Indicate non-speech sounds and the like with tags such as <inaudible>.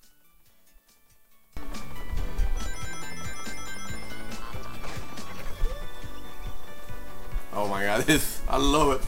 my god, <laughs> this I love